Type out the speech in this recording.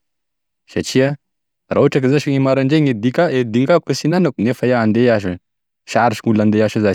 satria raha ohatra ka zash marandray gne dika- dinganoko e tsy hinanako nefa iaho handeha hiasa, sarotry koa gnolo handeha hiasa zany e